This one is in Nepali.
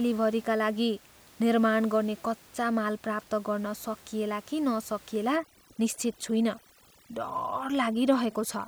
डेलिभरीका लागि निर्माण गर्ने कच्चा माल प्राप्त गर्न सकिएला कि नसकिएला निश्चित छुइनँ। डर लागिरहेको छ।